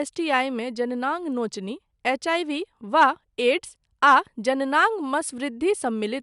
एस.टी.आइमे जननांग नोचनी, एच.आई.वी वा एड्स, आ जननांग मसवृद्धि सम्मिलित